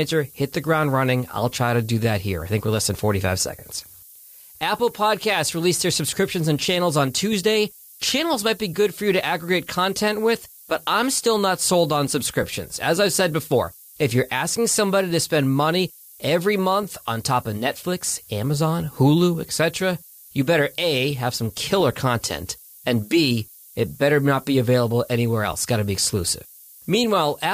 banter, hit the ground running. I'll try to do that here. I think we're less than 45 seconds. Apple Podcasts released their subscriptions and channels on Tuesday. Channels might be good for you to aggregate content with, but I'm still not sold on subscriptions. As I've said before, if you're asking somebody to spend money every month on top of Netflix, Amazon, Hulu, etc., you better A, have some killer content, and B, it better not be available anywhere else. Got to be exclusive. Meanwhile,